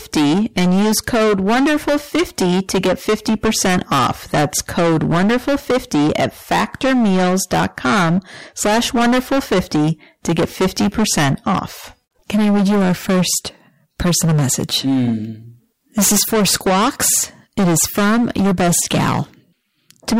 and use code wonderful50 to get 50% off. That's code wonderful50 at factormeals.com slash wonderful50 to get 50% off. Can I read you our first personal message? Mm. This is for Squawks. It is from your best gal. To